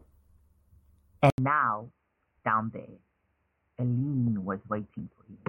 And now, down there, Eileen was waiting for him.